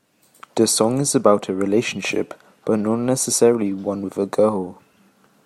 The song is about a relationship, but not necessarily one with a girl.